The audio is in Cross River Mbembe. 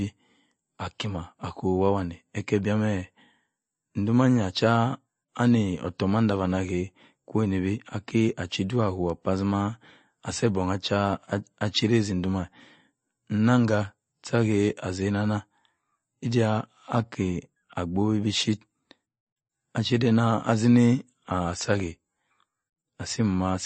akuma aku- o wuwu mawanne. ndomaya acha otok ya itami oge. kwo-yenibi ake achi-duk pamatima asi ebongha cha achea erese doma. nnaghka asen ana. agie ake agbok mi chip. acheden atini asi ake. asi mma ase